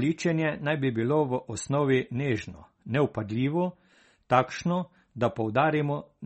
ličenje naj bi bilo v osnovi nežno, nevpadljivo, takšno, da poudarimo